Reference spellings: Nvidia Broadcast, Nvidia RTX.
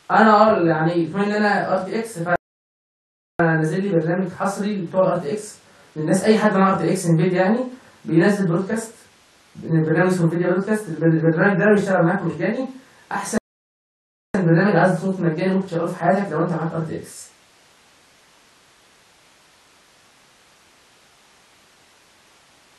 انا اه يعني كمان ان انا ار تي اكس فانا نازل لي برنامج حصري بتوع الار تي اكس للناس اي حد معاه ار تي اكس انفيديا يعني بينزل برودكاست برنامج اسمه انفيديا برودكاست البر- البرنامج ده بيشتغل معاك مجاني احسن برنامج عزل صوت مجاني ممكن تشغله في حياتك لو انت معاك ار تي اكس